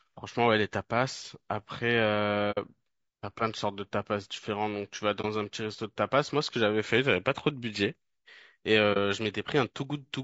franchement ouais les tapas. Après, euh, t'as plein de sortes de tapas différents, donc tu vas dans un petit resto de tapas. Moi ce que j'avais fait, j'avais pas trop de budget et euh, je m'étais pris un Too Good To